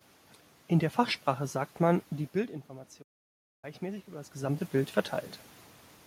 In der Fachsprache sagt man, die "Bildinformation" gleichmäßig über das gesamte Bild verteilt.